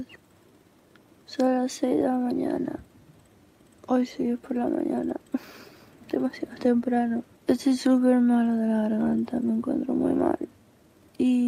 Son las 6 de la mañana. Hoy sí es por la mañana. Demasiado temprano. Estoy súper malo de la garganta, me encuentro muy mal.